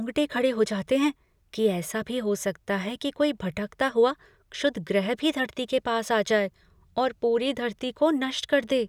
रोंगटे खड़े हो जाते हैं कि ऐसा भी हो सकता है कि कोई भटकता हुआ क्षुद्रग्रह कभी धरती के पास आ जाए और पूरी धरती को नष्ट कर दे।